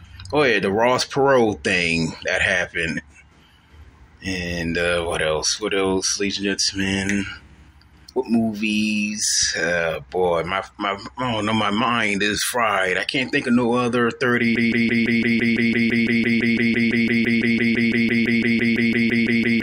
Oh yeah, the Ross Perot thing that happened, and uh, what else? What else, ladies and gentlemen? What movies? Uh, boy, my my oh no, My mind is fried. I can't think of no other '30s